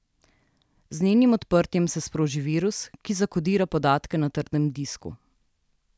Z njenim odprtjem se sproži virus, ki zakodira podatke na trdem disku.